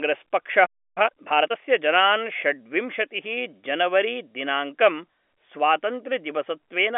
काङ्ग्रेस्पक्षः भारतस्य जनान् षड्विंशतिः जनवरी दिनाङ्कं स्वातन्त्र्यदिवसत्वेन